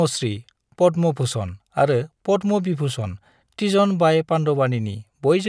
पद्मश्री, पद्म भूषण आरो पद्म विभूषण तीजन बाई पांडवानीनि